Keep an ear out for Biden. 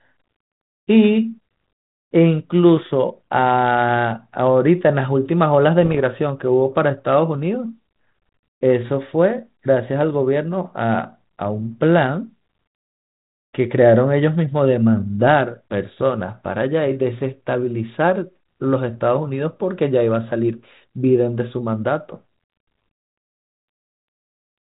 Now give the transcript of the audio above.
Y e incluso a, ahorita en las últimas olas de migración que hubo para Estados Unidos, eso fue gracias al gobierno a, a un plan que crearon ellos mismos de mandar personas para allá y desestabilizar los Estados Unidos porque ya iba a salir Biden de su mandato.